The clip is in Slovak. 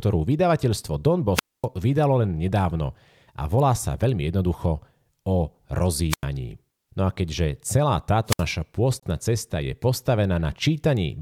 ktorú vydavateľstvo Don Bosco vydalo len nedávno a volá sa veľmi jednoducho o rozímaní. No a keďže celá táto naša pôstna cesta je postavená na čítaní